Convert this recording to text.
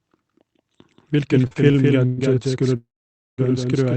Hvilken film-gadget skulle du ønske du